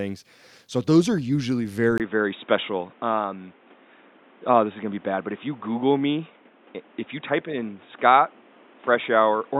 things. So those are usually very very special. Um oh, this is going to be bad. But if you Google me, if you type in Scott Freshour, or